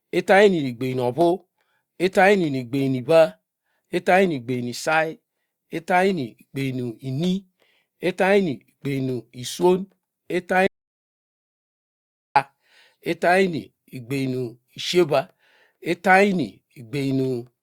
Itany ini nu egbem no ovu itany ini nu egbem nu iva itany ini egben isay itany ini egbem nu ini itany ini nu egben swon itany itany ini egbem nu ishiera itany ini egbenu